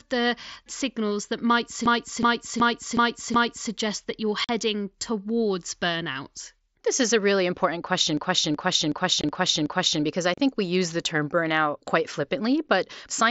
the signals that might suggest that you're heading towards burnout? this is a really important question because I think we use the term burnout quite flippantly, but